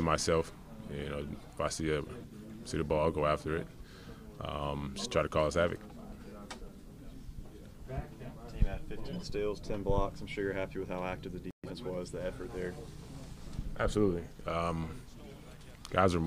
myself. You know, if I see a see the ball, I'll go after it. Um, just try to cause havoc. 15 steals, 10 blocks. I'm sure you're happy with how active the defense was, the effort there. Absolutely. Um, guys were